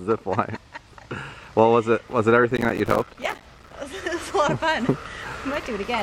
the zip line. Well, was it was it everything that you'd hoped? Yeah it's a lot of fun. I might do it again,